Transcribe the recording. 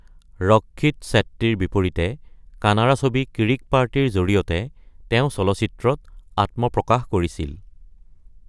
ৰক্ষিত শ্বেট্টীৰ বিপৰীতে কানাড়া ছবি কিৰিক পাৰ্টি-ৰ জৰিয়তে তেওঁঁ চলচ্চিত্ৰত আত্মপ্ৰকাশ কৰিছিল।